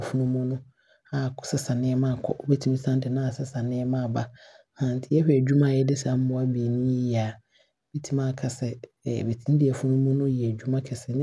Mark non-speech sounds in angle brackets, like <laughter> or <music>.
afunumu aakɔsesa nneɛma aakɔ san de no aasesa nneɛma de aaba <hesitation> nti yɛhwɛ adwuma yɛde saa mmoa mmienu yi yɛ a yɛbɛtumi aakasɛ yɛbɛtumi de afunumu de afunumu no aayɛ adwuma kese.